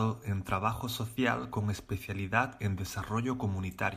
en Trabajo Social con especialidad en Desarrollo Comunitario.